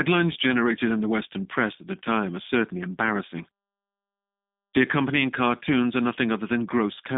Headlines generated in the Western press at the time are certainly embarrassing. The accompanying cartoons are nothing other than gross